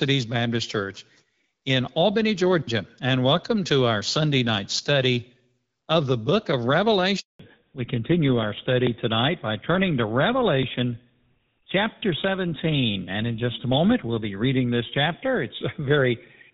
Baptist Church in Albany, Georgia, and welcome to our Sunday night study of the book of Revelation. We continue our study tonight by turning to Revelation chapter 17. And in just a moment, we'll be reading this chapter. It's a very